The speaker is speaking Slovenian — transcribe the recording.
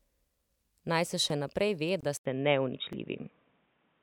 Naj se še naprej ve, da ste neuničljivi.